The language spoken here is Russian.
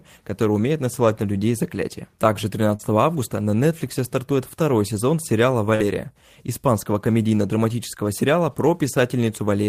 который умеет насылать на людей заклятия. Также 13 августа на Netflix стартует второй сезон сериала «Валерия», испанского комедийно-драматического сериала про писательницу Валерию,